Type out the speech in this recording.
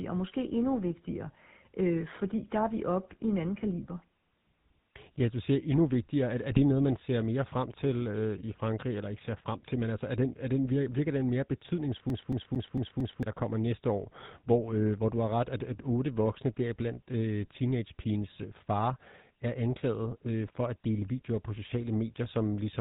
og måske endnu vigtigere, øh, fordi der er vi op i en anden kaliber. Ja, du siger endnu vigtigere. Er, er det noget, man ser mere frem til øh, i Frankrig, eller ikke ser frem til, men altså, er den, er den, virker, den mere betydningsfuld, der kommer næste år, hvor, øh, hvor du har ret, at, at otte voksne, blandt øh, teenagepigens far, er anklaget øh, for at dele videoer på sociale medier, som ligesom